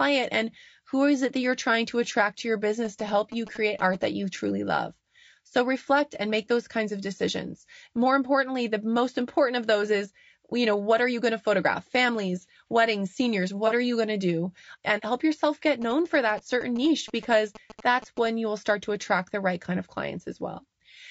client and who is it that you're trying to attract to your business to help you create art that you truly love. So reflect and make those kinds of decisions. More importantly, the most important of those is you know, what are you going to photograph? Families, weddings, seniors, what are you going to do? And help yourself get known for that certain niche because that's when you will start to attract the right kind of clients as well.